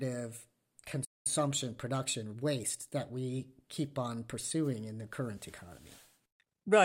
consumption, production, waste that we keep on pursuing in the current economy? Right.